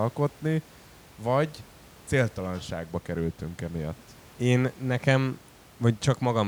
alkotni, vagy céltalanságba kerültünk emiatt. Én nekem, vagy csak magamról